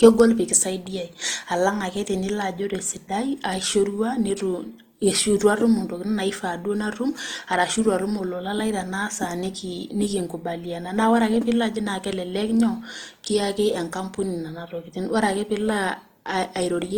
kegol pee kisaidiai ,alang ake nilo ajo tesidai aishorua ashu eitu atum intokiting naifaa duo natum orashu eitu atum olola lai tenasaa nikinkubaliana. naa ore ake pee ilo ajo nejia naa kelelek kiyaki enkampuni nena tokiting. ore ale pee ilo airorie